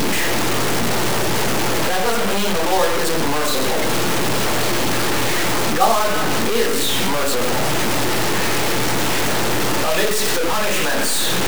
that doesn't mean the Lord isn't merciful. God is merciful. Amidst the punishments,